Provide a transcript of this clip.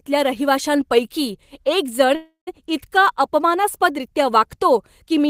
रहिवाशांपैकी एक जण इतका अपमानास्पदरीत्या वागतो, की मी